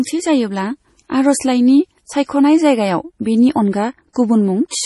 जायोब्ला, आर'जलाइनि सायख'नाय जायगायाव बेनि अनगा गुबुन मुं थिस'न।